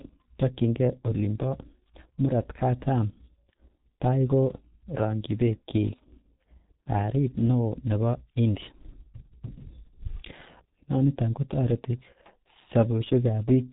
akotokchingei alinpo murot katam taikorongchi peekchii baharit neo nepo Indian nonito kotoreti sopeshek ap piik